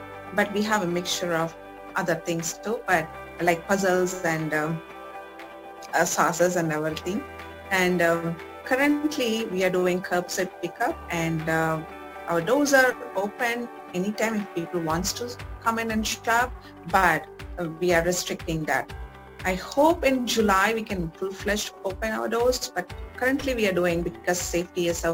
but we have a mixture of other things too, but like puzzles and um, uh, sauces and everything. And um, currently, we are doing curbside pickup, and uh, our doors are open anytime if people wants to come in and shop, but uh, we are restricting that. I hope in July we can full-fledged open our doors, but currently we are doing because safety is our